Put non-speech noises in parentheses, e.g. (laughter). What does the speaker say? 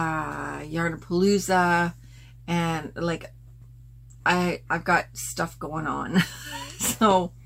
uh, Yarnapalooza and like I I've got stuff going on. (laughs) so